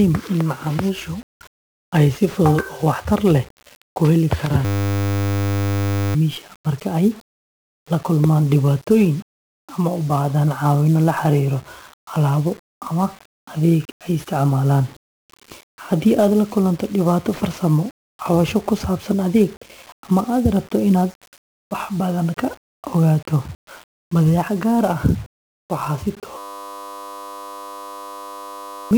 in macaamiishu ay si fudud oo waxtar leh u heli karaan macaamiisha marka ay la kulmaan dhibaatooyin ama u baahdaan caawimo la xiriirta alaabo ama adeeg ay isticmaalaan. Haddii aad la kulanto dhibaato farsamo, cabasho ku saabsan adeeg, ama aad rabto inaad wax badan ka ogaato badeecad gaar ah, waxaad si toos macaamiisha